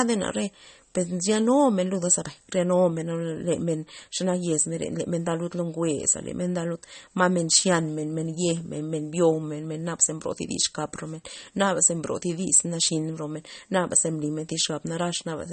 na puez ryanumen ryanumen lo le men xe nak yez menr nda lud njwe'z le men nda lud lamen xyanmen yej men- men byo men naba ze bro thi dis exkap romen naba ze mbro thi dis naxin romen naba ze mblimen thi xab narax naba